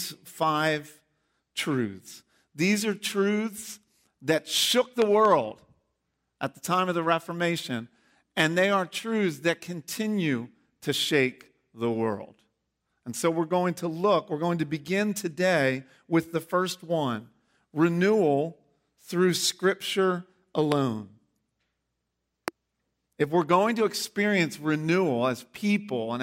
five truths. These are truths that shook the world at the time of the Reformation, and they are truths that continue to shake the world. And so we're going to look, we're going to begin today with the first one renewal through Scripture alone. If we're going to experience renewal as people and